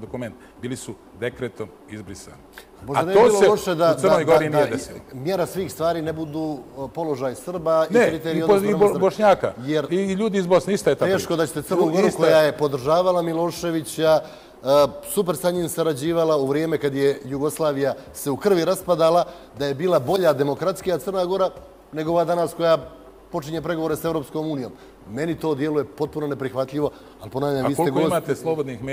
dokument. Bili su dekretom izbrisani. Možda A to bilo loše da, u Crnoj Mjera svih stvari ne budu položaj Srba i kriteriji odnosno Ne, i, Bošnjaka, i ljudi iz Bosne, ista je ta priča. Teško da ćete Crnu Goru koja je podržavala Miloševića, e, super sa njim sarađivala u vrijeme kad je Jugoslavija se u krvi raspadala, da je bila bolja demokratskija Crna Gora, nego ova danas koja počinje pregovore s Europskom unijom. Meni to djeluje potpuno neprihvatljivo, ali ponavljam, vi ste gost... A koliko imate slobodnih